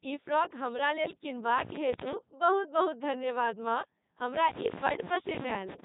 ई frock हमरा लेल किनबाक हेतु बहुत बहुत धन्यवाद, माँ। हमरा ई बड्ड पसिन्न आएल।